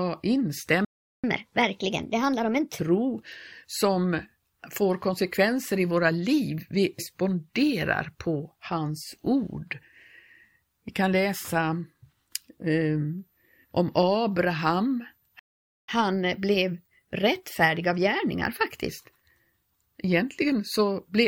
jag instämmer verkligen. Det handlar om en tro som får konsekvenser i våra liv. Vi responderar på hans ord. Vi kan läsa eh, om Abraham. Han blev rättfärdig av gärningar faktiskt. Egentligen så blev